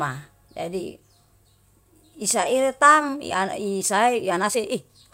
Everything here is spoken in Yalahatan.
Jadi isa ira tam iana isae ihanase ih